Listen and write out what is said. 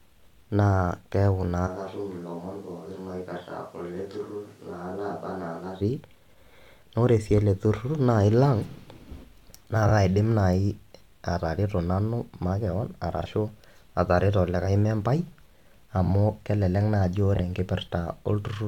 neeku naa katum ilomon kumok lele turur Lebanaa natii ore sii ele turur naai lang naa kaidim naaji atareto nanu arashuu atareto lilae membai amu kelelek naa ajo ore enkipirta ele turur